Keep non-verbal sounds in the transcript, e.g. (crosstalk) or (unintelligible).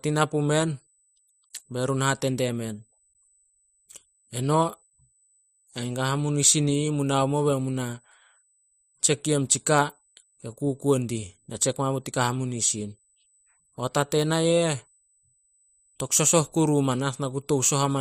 ina pumen, be run hate die men, eno ain kan hamunisin i ih, mu nao muo be mu muna tsek yem tsika ke kukuo dih. Na tsek mamu tin kan hamunisin. (unintelligible) ta tena yu eh, toksosoh kuru manas, na ku tou soh